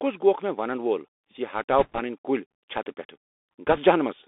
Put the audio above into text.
کُس گوکھ مےٚ ونن وۄل زِ ہٹاو پنٕنۍ کُلۍ چھتہٕ پیٹھ؟ گژھ جہنمس!